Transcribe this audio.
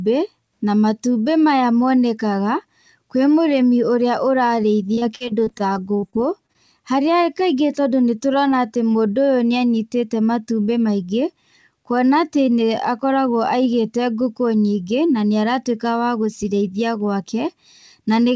na matumbĩ maya monekaga kwĩ mũrĩmi ũrĩa ũrarĩithia kĩndũ ta ngũkũ, harĩa kaingĩ nĩ tũrona atĩ mũndũ ũyũ nĩ anyitĩte matumbĩ maingĩ, kwona atĩ nĩ akoragwo aigĩte ngũkũ nyingĩ na nĩ aratuĩka wa gũcirĩithia gwaka na